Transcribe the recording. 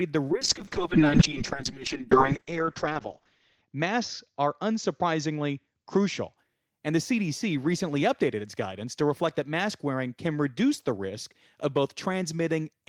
the risk of COVID 19 transmission during air travel. Masks are unsurprisingly crucial, and the CDC recently updated its guidance to reflect that mask wearing can reduce the risk of both transmitting